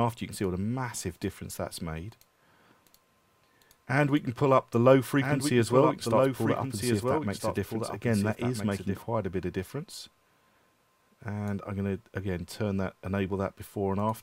after, you can see what a massive difference that's made. And we can pull up the low frequency as well. We can start to pull that up and see if that makes a difference. Again, that is making quite a bit of difference and I'm going to again turn that enable that before and after